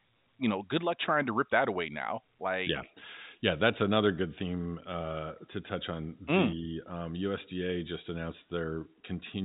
you know, good luck trying to rip that away now. Like, yeah, yeah, that's another good theme uh, to touch on. Mm. The um, USDA just announced they're continuing